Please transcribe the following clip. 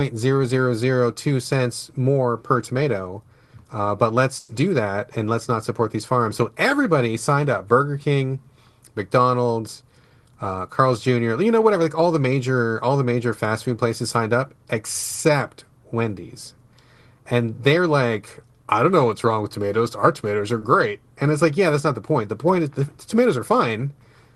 0.0002 cents more per tomato, uh, but let's do that and let's not support these farms. So everybody signed up Burger King, McDonald's, uh, Carl's Jr., you know, whatever, like all the major, all the major fast food places signed up except Wendy's. And they're like, I don't know what's wrong with tomatoes. Our tomatoes are great. And it's like, yeah, that's not the point. The point is the tomatoes are fine.